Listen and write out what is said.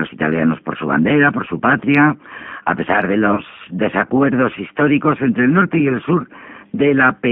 los italianos por su bandera, por su patria, a pesar de los desacuerdos históricos entre el norte y el sur de la